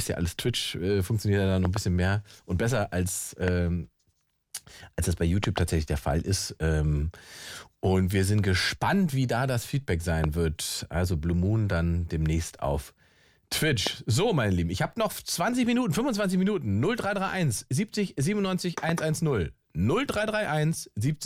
wisst ja alles, Twitch äh, funktioniert ja da noch ein bisschen mehr und besser als, ähm, als das bei YouTube tatsächlich der Fall ist. Ähm, und wir sind gespannt, wie da das Feedback sein wird. Also Blue Moon dann demnächst auf Twitch. So, meine Lieben, ich habe noch 20 Minuten, 25 Minuten. 0331 70 97 110. 0331 70